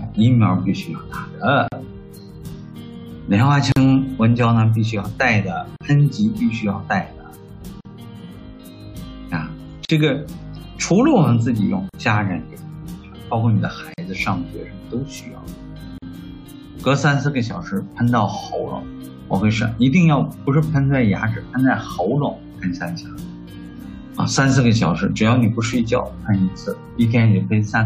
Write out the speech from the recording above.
疫苗必须要打的，莲花清瘟胶呢必须要带的，喷剂必须要带的。这个除了我们自己用，家人用，包括你的孩子上学什么都需要。隔三四个小时喷到喉咙，我会说，一定要不是喷在牙齿，喷在喉咙喷三下，啊，三四个小时，只要你不睡觉，喷一次，一天也喷三